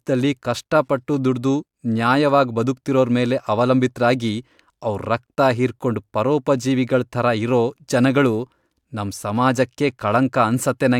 ಕಷ್ಟಪಟ್ಟು ದುಡ್ದು ನ್ಯಾಯವಾಗ್ ಬದುಕ್ತಿರೋರ್ ಮೇಲೆ ಅವಲಂಬಿತ್ರಾಗಿ ಅವ್ರ್ ರಕ್ತ ಹೀರ್ಕೊಂಡ್ ಪರೋಪಜೀವಿಗಳ್ ಥರ ಇರೋ ಜನಗಳು ನಮ್ ಸಮಾಜಕ್ಕೇ ಕಳಂಕ ಅನ್ಸತ್ತೆ